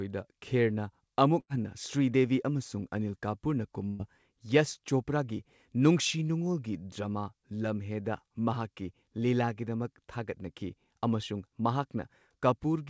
ꯈꯦꯔꯅ ꯑꯃꯨꯛ ꯍꯟꯅ ꯁ꯭ꯔꯤꯗꯦꯕꯤ ꯑꯃꯁꯨꯡ ꯑꯅꯤꯜ ꯀꯥꯄꯨꯔꯅ ꯀꯨꯝꯕ ꯌꯁ ꯆꯣꯄ꯭ꯔꯥꯒꯤ ꯅꯨꯡꯁꯤ ꯅꯨꯡꯑꯣꯜꯒꯤ ꯗ꯭ꯔꯃꯥ ꯂꯝꯍꯦꯗ ꯃꯍꯥꯛꯀꯤ ꯂꯤꯂꯥꯒꯤꯗꯃꯛ ꯊꯥꯒꯠꯅꯈꯤ ꯑꯃꯁꯨꯡ ꯃꯍꯥꯛꯅ ꯀꯥꯄꯨꯔꯅꯄꯨꯔꯒꯤ